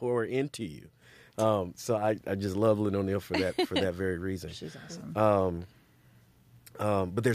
pour into you. Um, so I, I just love Lynn O'Neill for that for that very reason. She's awesome. Um, um, but there's